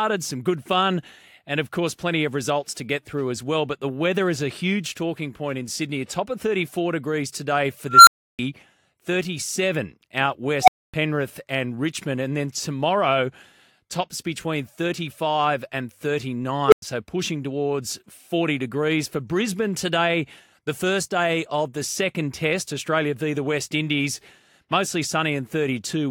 some good fun, and of course plenty of results to get through as well, but the weather is a huge talking point in Sydney. A top of 34 degrees today for city, 37 out west Penrith and Richmond, and then tomorrow tops between 35 and 39, so pushing towards 40 degrees. For Brisbane today, the first day of the second test, Australia v the West Indies. Mostly sunny and 32,